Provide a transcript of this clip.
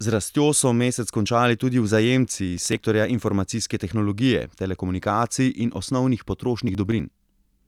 Z rastjo so mesec končali tudi vzajemci iz sektorja informacijske tehnologije, telekomunikacij in osnovnih potrošnih dobrin.